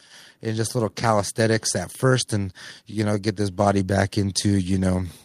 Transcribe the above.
and just little calisthenics at first and you know get this body back into you know